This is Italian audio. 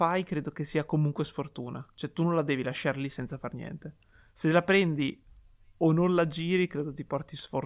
fai credo che sia comunque sfortuna. Cioè tu non la devi lasciar lì senza far niente. Se la prendi o non la giri credo ti porti